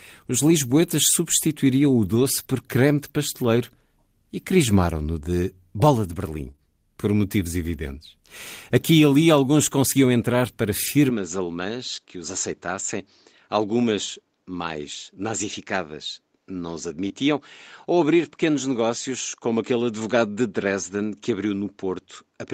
os lisboetas substituiriam o doce por creme de pasteleiro e crismaram-no de bola de Berlim, por motivos evidentes. Aqui e ali, alguns conseguiam entrar para firmas alemãs que os aceitassem, algumas mais nazificadas não os admitiam, ou abrir pequenos negócios, como aquele advogado de Dresden que abriu no Porto a primeira